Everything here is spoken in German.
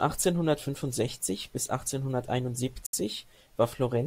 achtzehnhundertfünfundsechzig bis achtzehnhunderteinundsiebzig war Florenz